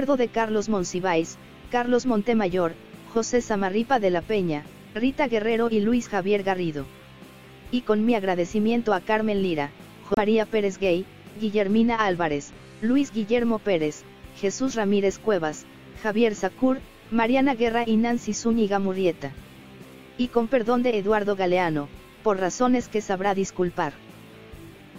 de Carlos Monsiváis, Carlos Montemayor, José Samarripa de la Peña, Rita Guerrero y Luis Javier Garrido. Y con mi agradecimiento a Carmen Lira, María Pérez Gay, Guillermina Álvarez, Luis Guillermo Pérez, Jesús Ramírez Cuevas, Javier Sacur, Mariana Guerra y Nancy Zúñiga Murrieta. Y con perdón de Eduardo Galeano, por razones que sabrá disculpar.